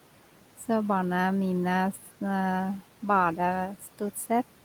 Så barna mine s bada stort sett.